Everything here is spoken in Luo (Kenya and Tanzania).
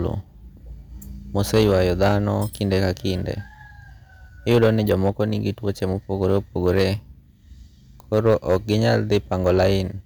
moseywayo thano kinde ka kinde, iyudo ni jomoko nigi twoche mopogore opogore koro ok gi nyal thi pango' line